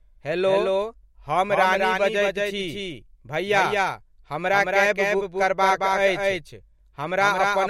Hello! हम रानी बजैत छी। भैया, हमरा कैब बुक करबाक अछि, हमरा